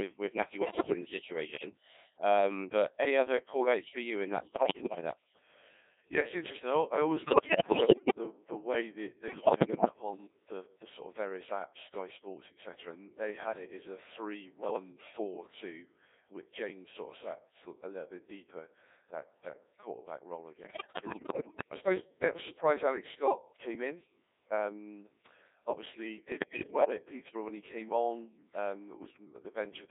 with with Nakhi Wells in the situation. Um, but any other call outs for you in that starting lineup? Yeah, it's interesting. I always look at the, the, the way that they line them up on the, the sort of various apps, Sky Sports, etc. And they had it as a 3 1 4 2 with James sort of sat a little bit deeper, that, that quarterback role, I guess. Mm. Um, I suppose bit of a surprise Alex Scott came in. Um, obviously did did well at Peterborough when he came on. Um, was at the bench I